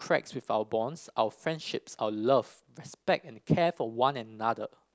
cracks with our bonds our friendships our love respect and care for one another